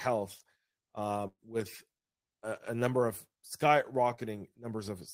health, um, with a, a, number of skyrocketing numbers of